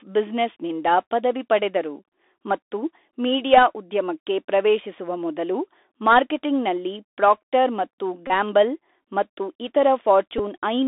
ಬ್ಯುಸಿನೆಸ್‌ನಿಂದ ಪದವಿ ಪಡೆದರು ಮತ್ತು ಮೀಡಿಯಾ ಉದ್ಯಮಕ್ಕೆ ಪ್ರವೇಶಿಸುವ ಮೊದಲು ಮಾರ್ಕೆಟಿಂಗ್‌ನಲ್ಲಿ ಪ್ರಾಕ್ಟರ್ ಮತ್ತು ಗ್ಯಾಂಬಲ್ ಮತ್ತು ಇತರ ಫಾರ್ಚೂನ್